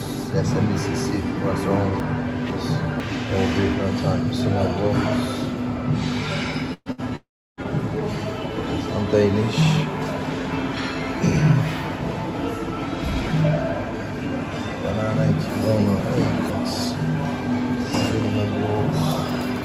sesame seed croissants, all different types of rolls. Some Danish.